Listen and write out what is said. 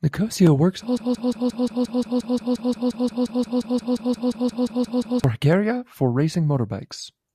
Nicosia works also Mr.Forghieri for racing motorbikes.